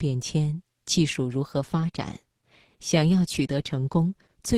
变迁，技术如何发展，想要取得成功，最